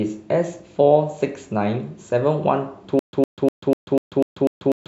is S four six nine seven one two of